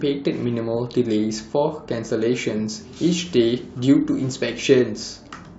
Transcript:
minimal delays for cancellations each day due to inspections